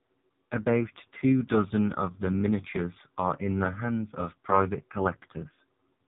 About two dozen of the miniatures are in the hands of private collectors.